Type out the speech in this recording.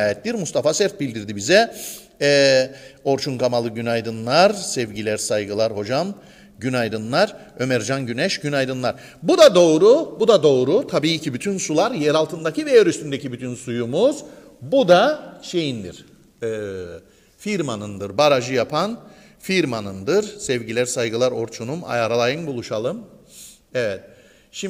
aittir. Mustafa Sert bildirdi bize. Ee, Orçun Kamalı günaydınlar, sevgiler, saygılar hocam. Günaydınlar. Ömercan Güneş günaydınlar. Bu da doğru, bu da doğru. Tabii ki bütün sular yer altındaki ve yer üstündeki bütün suyumuz. Bu da şeyindir. E, firmanındır. Barajı yapan firmanındır. Sevgiler, saygılar, Orçunum. Ayarlayın, buluşalım. Evet.